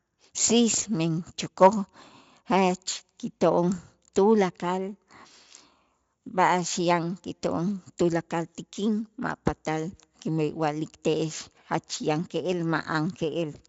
asiis men chokoj jach kito'on tulakal b'a'ax yan kito'on, tulakal ti k'in ma' patal kime wa'likte'ex jach yan ke'el ma'an ke'el